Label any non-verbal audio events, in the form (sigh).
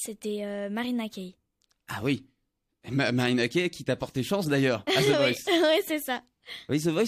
c'était Marina Kaye. Ah oui, Marina Kaye qui t'a porté chance d'ailleurs à (laughs) (laughs) oui c'est ça. The Voice,